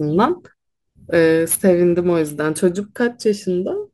açısından. E, sevindim o yüzden. Çocuk kaç yaşında?